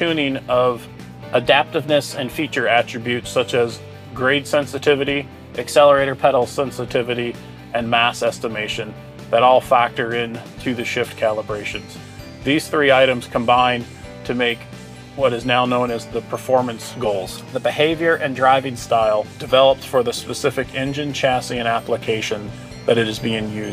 of adaptiveness and feature attributes such as grade sensitivity, accelerator pedal sensitivity, and mass estimation that all factor in to the shift calibrations. These three items combine to make what is now known as the performance goals, the behavior and driving style developed for the specific engine, chassis, and application that it is being used